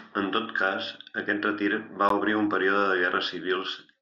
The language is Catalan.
En tot cas, aquest retir va obrir un període de guerres civils